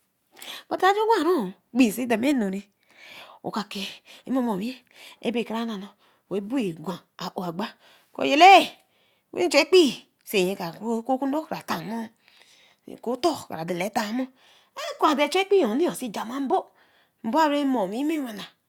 but a ju baron oo. ekpee ra damainu oka kee. in momo owin ye a bey kra nonoo buen gwan aowo agba yellae. nchu ekpee sey nyen kra tan moo okun otor kara dana tan moor. a kwan sey e chu ekpee yon see jama mbo. mbo amore mor win win mona.